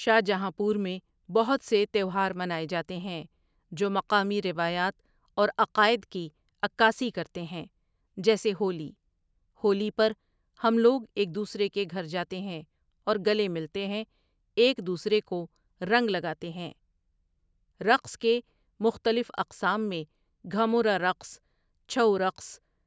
شاہ جہاں پور میں بہت سے تیوہار منائے جاتے ہیں جو مقامی روایات اور عقائد كی عكاسی کرتے ہیں جیسے ہولی ہولی پر ہم لوگ ایک دوسرے کے گھر جاتے ہیں اور گلے ملتے ہیں ایک دوسرے کو رنگ لگاتے ہیں رقص کے مختلف اقسام میں گھمورا رقص، چھؤ رقص،